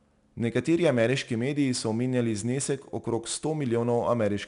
Nekateri ameriški mediji so omenjali znesek okrog sto milijonov ameriških